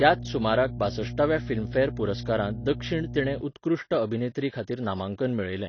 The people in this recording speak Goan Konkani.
त्याच सुमाराक बासश्टाव्या फिल्मफॅर पुरस्कारांत दक्षिण तिणें उत्कृश्ट अभिनेत्रीखातीर नामांकन मेळयलें.